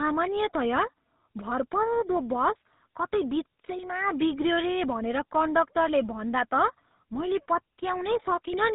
सामान्यतया भरपर्दो बस कतै बिचैमा बिग्रियो रे भनेर कन्डक्टरले भन्दा त मैले पत्याउनै सकिनँ